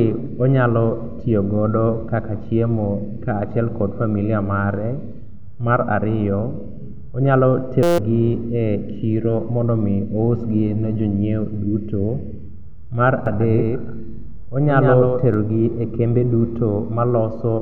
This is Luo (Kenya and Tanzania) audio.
onyalo tiyo godo kaka chiemo kaachiel kod familia mare. Mar ariyo onyalo terogi e chiro mondo mi ousgi ne jonyiewo duto. Mar adek, onyalo terogi e kembe duto maloso